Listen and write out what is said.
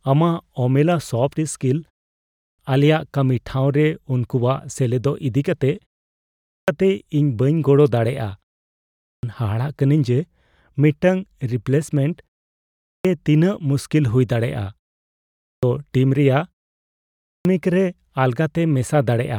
ᱟᱢᱟᱜ ᱚᱢᱮᱞᱟ soft skill ᱟᱞᱮᱭᱟᱜ ᱠᱟᱹᱢᱤ ᱴᱷᱟᱶ ᱨᱮ ᱩᱱᱠᱩᱭᱟᱜ ᱥᱮᱞᱮᱫᱚᱜ ᱤᱫᱤ ᱠᱟᱛᱮ ᱠᱟᱛᱮ, ᱤᱧ ᱵᱟᱹᱧ ᱜᱚᱲᱚ ᱫᱟᱲᱮᱭᱟᱜᱼᱟ ᱦᱟᱦᱟᱲᱟ ᱠᱟᱹᱱᱟᱹᱧ ᱡᱮ ᱢᱤᱫᱴᱟᱝ ᱨᱤᱯᱞᱮᱥᱢᱮᱱᱴ ᱛᱤᱱᱟᱹᱜ ᱢᱩᱥᱠᱤᱞ ᱦᱩᱭ ᱫᱟᱲᱮᱭᱟᱜᱼᱟ ᱴᱤᱢ ᱨᱮᱭᱟᱜ ᱰᱟᱭᱱᱟᱢᱤᱠ ᱨᱮ ᱟᱞᱜᱟᱛᱮ ᱢᱮᱥᱟ ᱫᱟᱲᱮᱭᱟᱜᱼᱟ